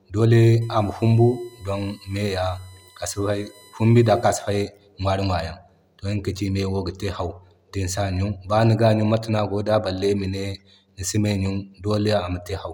dole ama fumbu don me ya asi fay fumbi zama asi fay ŋwari ŋwa yan. To iga ka ci ne wo ga te hau, te samo baniga ɲun mate no a goda balle mine nisa me ɲun dole ama te hau.